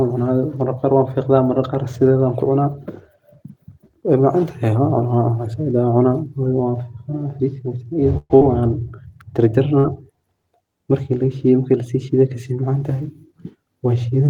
u cuna ,marar qaar wan fiqda. Wey macan tahay waliba zaid ayan u cuna ,iyadho qawow aan jarjarana ,marki lasi shido ay kasi macan tahay ,washidana